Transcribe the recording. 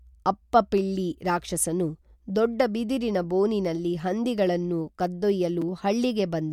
ಅಪ್ಪಪಿಳ್ಳಿ ರಾಕ್ಷಸನು ದೊಡ್ಡ ಬಿದಿರಿನ ಬೋನಿನಲ್ಲಿ ಹಂದಿಗಳನ್ನು ಕದ್ದೊಯ್ಯಲು ಹಳ್ಳಿಗೆ